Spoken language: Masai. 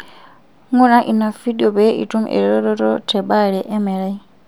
Ngura ina fidio pee itum eretoto tebaare emerai.